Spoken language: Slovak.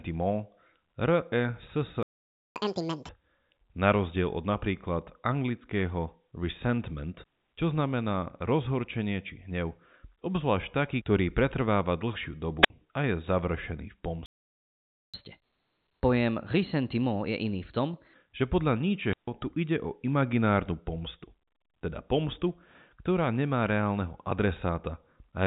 r e s s e na rozdiel od napríklad anglického resentment, čo znamená rozhorčenie či hnev, obzvlášť taký, ktorý pretrváva dlhšiu dobu a je završený v pomste. Pojem ressentiment je iný v tom, že podľa ničeho tu ide o imaginárnu pomstu, teda pomstu, ktorá nemá reálneho adresáta a